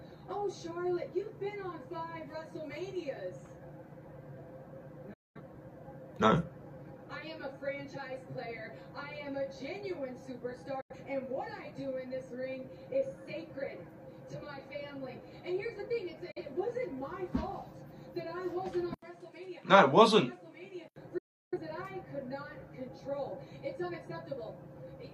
Oh, Charlotte, you've been on five WrestleManias. No. I am a franchise player. I am a genuine superstar. And what I do in this ring is sacred to my family. And here's the thing, it wasn't my fault that I wasn't on WrestleMania. No, it wasn't. WrestleMania for that I could not control. It's unacceptable.